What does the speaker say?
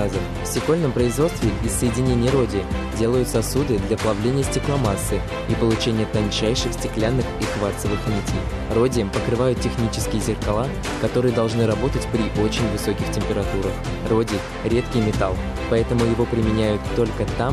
газов. В стекольном производстве из соединений родия делают сосуды для плавления стекломассы и получения тончайших стеклянных и кварцевых нитей. Родием покрывают технические зеркала, которые должны работать при очень высоких температурах. Родий – редкий металл, поэтому его применяют только там,